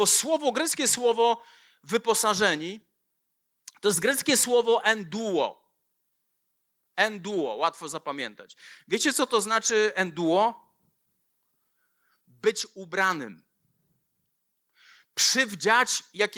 słowo, greckie słowo wyposażeni, to jest greckie słowo enduo. Enduo, łatwo zapamiętać. Wiecie, co to znaczy enduo? Być ubranym. Przywdziać jakieś